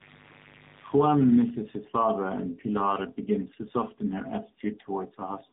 Juan misses his father and Pilar begins to soften her attitude towards her husband.